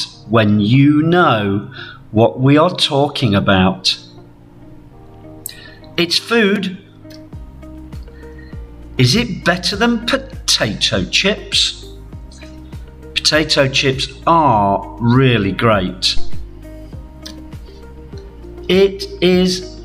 when you know what we are talking about. It's food. Is it better than potato chips? Potato chips are really great. It is